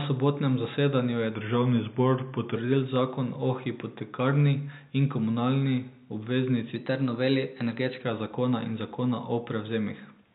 sobotnem zasedanju je državni zbor potrdil zakon o hipotekarni in komunalni obveznici ter noveli energetskega zakona in zakona o prevzemih.